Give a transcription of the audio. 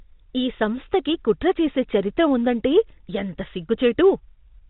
ఈ సంస్థకి కుట్ర చేసే చరిత్ర ఉందంటే ఎంత సిగ్గుచేటు!